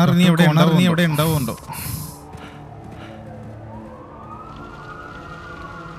doctor corner ഇനി എവിടെ ഉണ്ടാവുമുണ്ടോ